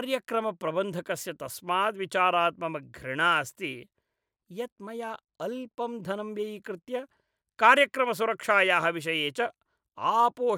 कार्यक्रमप्रबन्धकस्य तस्माद् विचारात् मम घृणा अस्ति यत् मया अल्पं धनं व्ययीकृत्य कार्यक्रमसुरक्षायाः विषये च आपोषणं